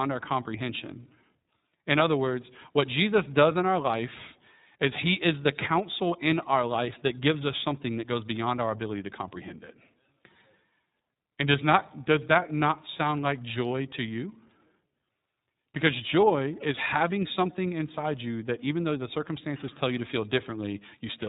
our comprehension. In other words, what Jesus does in our life is he is the counsel in our life that gives us something that goes beyond our ability to comprehend it. And does, not, does that not sound like joy to you? Because joy is having something inside you that even though the circumstances tell you to feel differently, you still